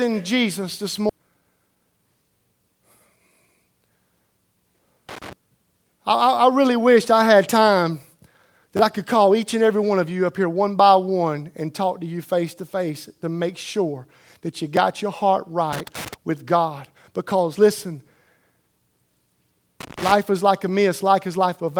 in Jesus this morning? I, I, really wished I had time that I could call each and every one of you up here one by one and talk to you face to face to make sure that you got your heart right with God. Because listen, life is like a mist, like is life a